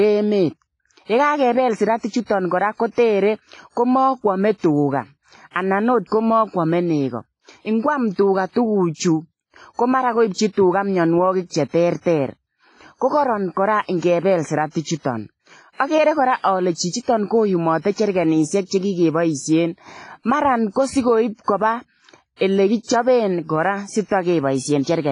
emet, ndakakebel siratik chuton kora koterei makwome tuga anan akot makwem nego ngwam tuga tuguchu komara kopchin tuga imnyonwogik cheterter kokoron kora ngebel siratik chuton. Agere kora ale chichiton koyumotei jergenisiek chekikepaisie mara sikoip kopa ole kichapen kora sikepaishe